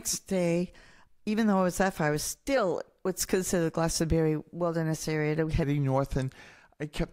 next day, even though I was that far, I was still what's considered the Glastonbury Wilderness area, heading north, and I kept